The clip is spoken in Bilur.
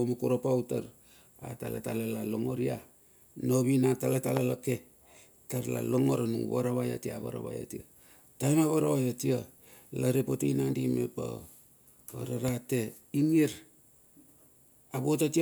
vua makurapau tar a talatala la longor ia. Novi na talatala lake tar la longor nung varavai atia a varavai atia. Taem a varavai atia, lare potei nandi mep ararate ingiavot atia